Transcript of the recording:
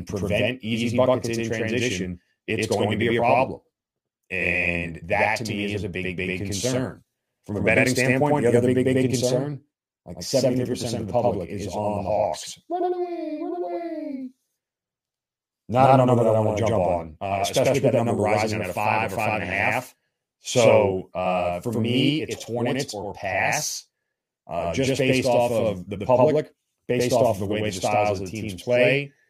prevent easy buckets in transition, it's going to be a problem. And that to me is a big, big concern. From a betting standpoint, the other big, big concern like 73% of the public is on the Hawks. Run away, run away not a number that I want to jump on, uh, especially with that number rising out of five or five and a half. So uh, for me, it's Hornets or pass, uh, just based off of the public, based off of the way the styles of the teams play,